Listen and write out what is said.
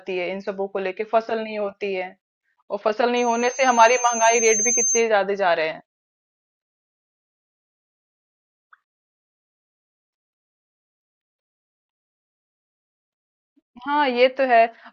जाती है इन सबों को लेके फसल नहीं होती है और फसल नहीं होने से हमारी महंगाई रेट भी कितने ज्यादा जा रहे हैं हाँ ये तो है